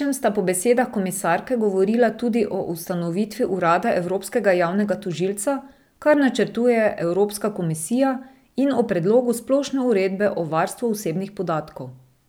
sta po besedah komisarke govorila tudi o ustanovitvi urada evropskega javnega tožilca, kar načrtuje Evropska komisija, in o predlogu Splošne uredbe o varstvu osebnih podatkov.